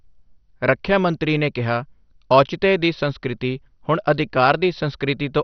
ਰਖਿਆ ਮੰਤਰੀ ਨੇ ਕਿਹਾ, ਔਚਿਤਯ ਦੀ ਸੰਸਕ੍ਰਿਤੀ ਹੁਣ ਅਧਿਕਾਰ ਦੀ ਸੰਸਕ੍ਰਿਤੀ ਤੋਂ